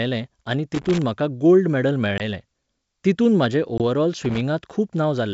मेळ्ळेंलें आनी तितून म्हाका गोल्ड मॅडल मेळ्ळेलें. तितून म्हाजें ओव्हरऑल स्विमिंगांत खूब नांव जाल्लें